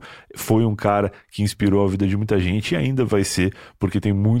foi um cara que inspirou a vida de muita gente e ainda vai ser, porque tem muito